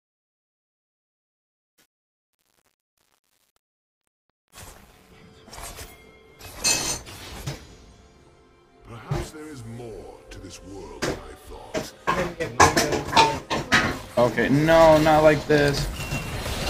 Okay, no, not like this.